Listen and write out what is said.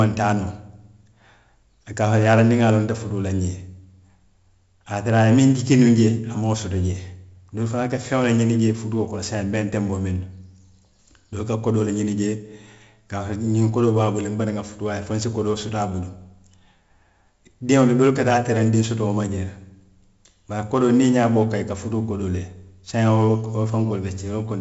maŋ taa noo, a ka a fo niŋ n ŋa a loŋ n te futuu la ñiŋ ye, a ye a tara a miŋ jiki nuŋ jee, a maŋ wo soto jee, doolu fanaŋ ka feŋo le ñiniŋ jee futuo kono saayiŋ n be ñiŋ tenboo miŋ to, doolu ka kodoo le ñiniŋ jee, ñiŋ kodoo be a bulu le n batu n ŋa futuu a ye fo n se kodoo a bulu, diŋo de doolu ka taa tereŋ diŋ sotoo ma jee le, bari kodoo niŋ i ñaa be wo kaŋ, i ka futuu kodoo le ye, saayiŋ wo fenkoo le keeriŋ wo